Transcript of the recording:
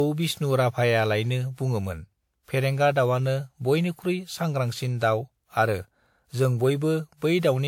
बिष्णु राभायालायनो बुङोमोन फेरेंगा दाववानो बयनिख्रुइ सांग्रांसिन दाव आरो जों बयबो बै दावनि